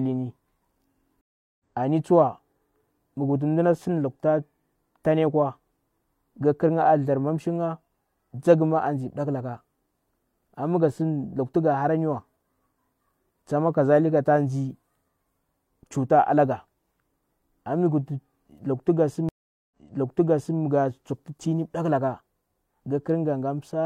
ni ani tsuwa mngau wutu mdi sin lukktu ta ntani nkwa ngu ka nkirnga a ndar nmamshin nga nyangu ma a nzi ndakhalaka ama mngu di sin lukkti nga harani wa, tsama kazalika a nzi cuta ala nga. ama mngu wutti luktu nga sin nga tsokti tini mdakhalaka ngu ka nkirnga ga nga